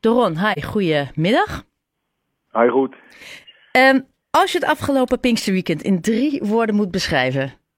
Doron, hi, goedemiddag. Hi, goed. Ehm, als je het afgelopen Pinksterweekend in drie woorden moet beschrijven,